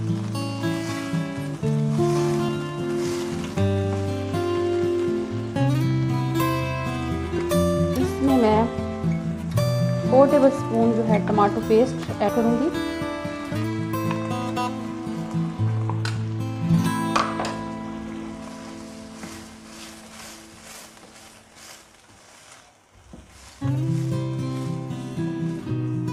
इसमें मैं four table spoon जो है टमाटो पेस्ट करूंगी